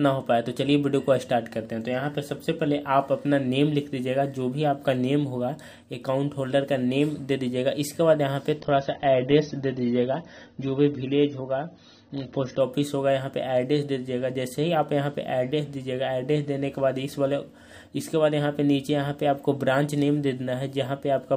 ना हो पाए तो चलिए वीडियो को स्टार्ट करते हैं तो यहाँ पे सबसे पहले आप अपना नेम लिख दीजिएगा जो भी आपका नेम होगा अकाउंट होल्डर का नेम दे दीजिएगा इसके बाद यहाँ पे थोड़ा सा एड्रेस दे दीजिएगा जो भी विलेज होगा पोस्ट ऑफिस होगा यहाँ पे एड्रेस दे दीजिएगा जैसे ही आप यहाँ पे एड्रेस दीजिएगा एड्रेस देने के बाद इस वाले इसके बाद यहाँ पे नीचे यहाँ पे आपको ब्रांच नेम दे देना है जहाँ पे आपका